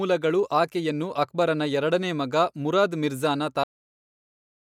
ಮೂಲಗಳು ಆಕೆಯನ್ನು ಅಕ್ಬರನ ಎರಡನೇ ಮಗ ಮುರಾದ್ ಮಿರ್ಜ಼ಾನ ಉಲ್ಲೇಖಿಸುತ್ತವೆ.